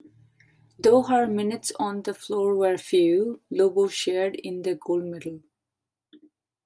Though her minutes on the floor were few, Lobo shared in the gold medal.